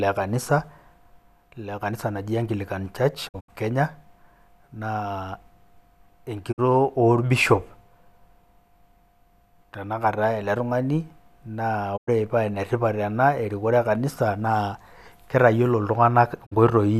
le kanisa, le kanisa anji [Anglican Church of Kenya] naa kitoo orbishop tenakata ele tung'ani naa ore paa enetipat ena aa erikore ekanisa naa kitayiolo iltung'anak inkoitoi